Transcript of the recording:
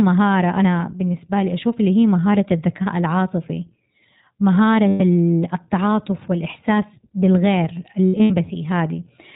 مهارة أنا بالنسبة لي أشوف اللي هي مهارة الذكاء العاطفي مهارة التعاطف والإحساس بالغير الإمبثي هذه